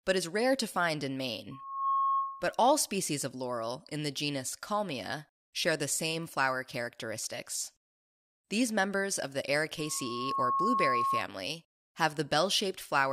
but is rare to find in Maine. But all species of laurel in the genus Kalmia share the same flower characteristics. These members of the Ericaceae or blueberry family have the bell shaped flowers